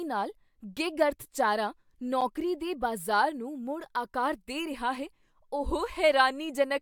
ਨਾਲ ਗਿਗ ਅਰਥਚਾਰਾ ਨੌਕਰੀ ਦੇ ਬਾਜ਼ਾਰ ਨੂੰ ਮੁੜ ਆਕਾਰ ਦੇ ਰਿਹਾ ਹੈ ਉਹ ਹੈਰਾਨੀਜਨਕ